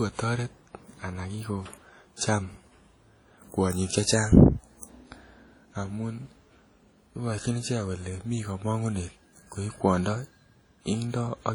kikotoret ana kikocham kwonyik chechang amun iborjin icheget kolee mii komongunet koi kwondo indo ak